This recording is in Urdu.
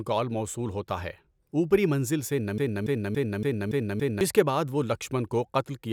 کال موصول ہوتا ہے، اوپری منزل سے نمی جس کے بعد وہ لکشمن کو قتل کیا